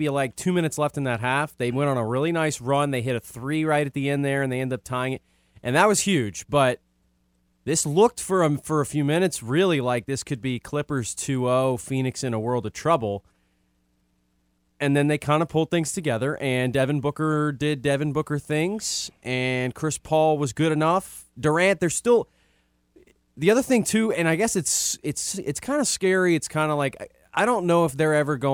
like two minutes left in that half. They went on a really nice run. They hit a three right at the end there, and they end up tying it. And that was huge. But this looked for a, for a few minutes really like this could be Clippers 2 0, Phoenix in a world of trouble. And then they kind of pulled things together, and Devin Booker did Devin Booker things, and Chris Paul was good enough. Durant, they're still the other thing too, and I guess it's it's it's kind of scary. It's kind of like I, don't know if they're ever